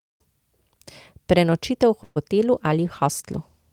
Prenočite v hotelu ali hostlu.